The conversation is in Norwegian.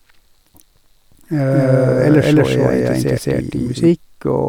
Ellers så er jeg interessert i musikk